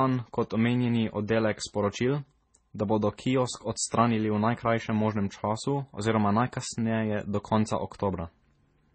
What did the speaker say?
dan kot omenjeni oddelek sporočil, da bodo kiosk odstranili v najkrajšem možnem času oziroma najkasneje do konca oktobra.